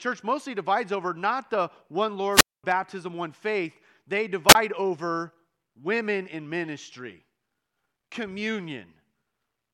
church mostly divides over not the one Lord, baptism, one faith. They divide over women in ministry, communion,